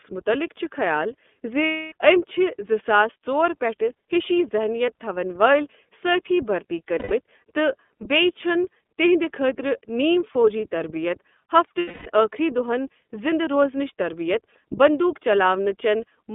مُتعلِق چُھ خیال زِ أمۍ چھ زٕ ساس ژور پٮ۪ٹھٕ ہِشی ذحنیت تھاون وٲلۍ سٲتھی بٔھرتی کٔرمٕتۍ تہٕ بیٚیہِ چھٗن تِہندِ خٲطرٕ نیم فوجی تربِیت ہفتہٕ ٲخری دۄہن زِنٛدٕ روزنٕچ تربِیت، بٔنٛدوٗق چلاونٕہ چین